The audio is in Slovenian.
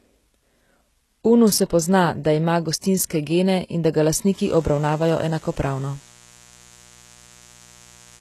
Unu se pozna, da ima gostinske gene in da ga lastniki obravnavajo enakopravno.